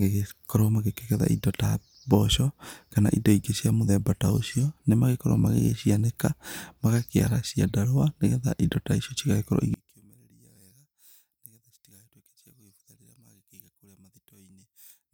magĩgĩkorwo magĩkĩgetha indo ta mboco, kana indo ĩngĩ cia mũthemba ta ũcio, nĩ magĩkoragwo magĩgĩcianĩka, magakĩara ciandarũa nĩ getha indo ta ici cigagĩkorwo igĩkĩũmĩrĩria wega, nĩ getha citigagĩtuĩke cia gũgĩbutha rĩrĩa magĩkĩiga kũrĩa mathito-inĩ